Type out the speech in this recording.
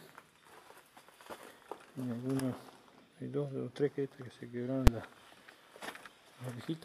tiene algunos hay dos de tres este, que, se quebraron las